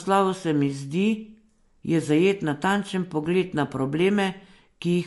naslovu, se mi zdi, je zajet natančen pogled na probleme, ki jih